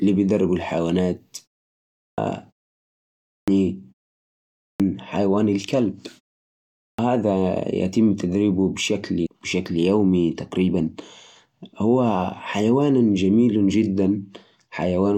تفرغ طاقتها وتكون على نوع الكلب، التمارين تتراوح من نص ساعة لساعتين في اليوم. كلاب الصيد والكلاب نشاط أكثر، زي الجري أو المشي الطويل. أما الكلاب